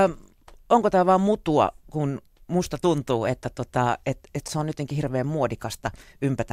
Öm, onko tämä vaan mutua, kun musta tuntuu, että tota, et, et se on jotenkin hirveän muodikasta ympätä